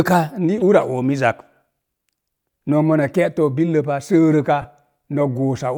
ni ura oomizak, no̱k goosa